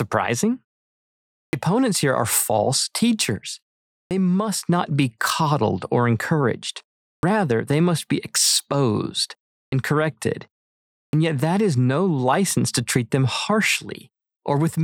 surprising? opponents here are false teachers. They must not be coddled or encouraged. Rather, they must be exposed and corrected. And yet, that is no license to treat them harshly or with